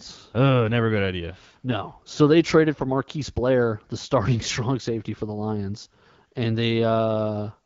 Oh, never a good idea. No. So they traded for Marquise Blair, the starting strong safety for the Lions, and they uh,